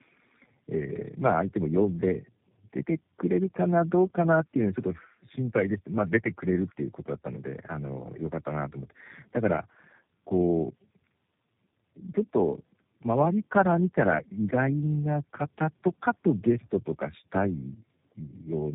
えー、まあ相手も呼んで、出てくれるかなどうかなっていうのはちょっと心配でして、まあ出てくれるっていうことだったので、あの、よかったなと思って。だから、こう、ちょっと、周りから見たら意外な方とかとゲストとかしたいよ